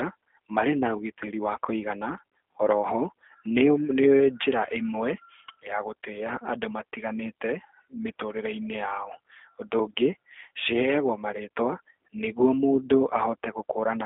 marĩ na ũgitĩri wa kũigana. Oroho, nĩ njĩra ĩmwe ya gũtĩa andũ matiganĩte mĩtũrĩre-inĩ yao. Ũndũ ũngĩ, ciheagwo marĩtwa nĩ guo mũndu ahote gũkũrana